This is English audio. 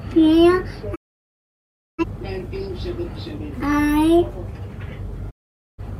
feel Uh,